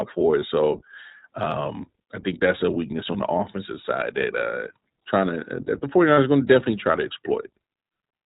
for it. So, um, I think that's a weakness on the offensive side that, uh, trying to, uh, that the 49ers are going to definitely try to exploit.